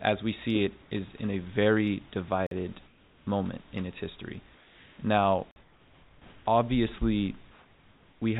as we see it, is in a very divided moment in its history. Now, obviously, we